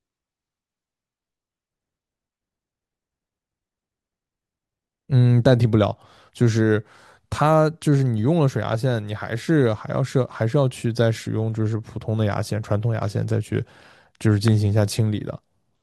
嗯，代替不了，就是它就是你用了水牙线，你还是还要是还是要去再使用就是普通的牙线、传统牙线再去就是进行一下清理的。